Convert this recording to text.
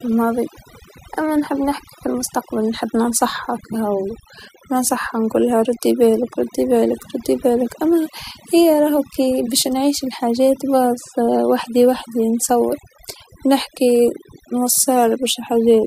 الماظي أنا الحمد لله راضية عنه وراضية تمام الرضا وحتي لو ما جدرت أتحدث مع-مع حالي